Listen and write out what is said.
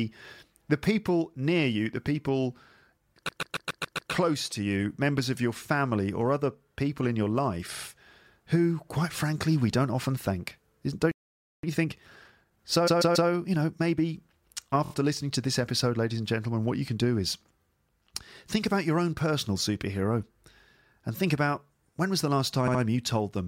the people near you, the people close to you, members of your family or other people in your life, who, quite frankly, we don't often thank. Don't you think? So you know, maybe after listening to this episode, ladies and gentlemen, what you can do is think about your own personal superhero and think about when was the last time you told them